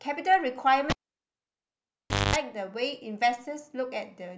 capital requirements affect the way investors looked at the